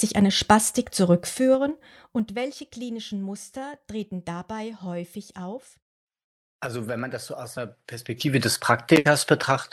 sich eine Spastik zurückführen und welche klinischen Muster treten dabei häufig auf? Also wenn man das so aus der Perspektive des Praktikers betrachtet,